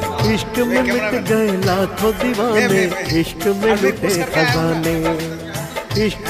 में मिट गए लाखों दीवाने इश्क में मिटे खजाने इश्क